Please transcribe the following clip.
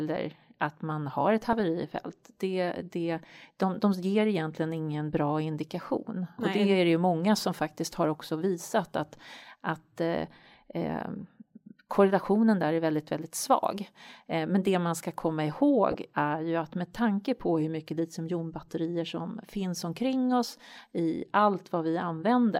eller att man har ett haveri i fält. Det, det, de, de ger egentligen ingen bra indikation. Nej. Och det är det ju många som faktiskt har också visat att, att eh, eh, korrelationen där är väldigt, väldigt svag. Eh, men det man ska komma ihåg är ju att med tanke på hur mycket litiumjonbatterier som finns omkring oss i allt vad vi använder,